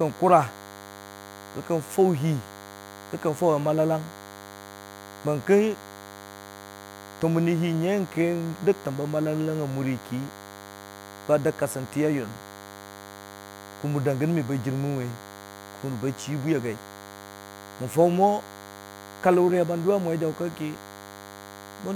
kan kʊra kə kan faɨ hi, kə kan faʊ we malalang bəng kə tʊmən nən hi yəng ke n'dəgtən bə malalang a mri ki, ba dəg kasɨntɨ a yong kmr da gən me ba jirmən we, kʊmʊr ba chii a gai. Mən faʊ mo kaluri a banduwa mʊ a jaʊ kak ki, bən